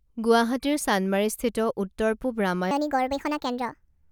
গুৱাহাটীৰ চানমাৰিস্থিত উত্তৰ পূৱ ৰামায়ণী গৰৱেষণা কেন্দ্ৰ